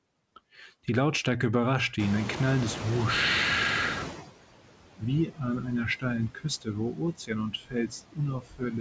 Die Lautstärke überraschte ihn, ein knallendes Wusch wie an einer steilen Küste, wo Ozean und Fels unaufhörlich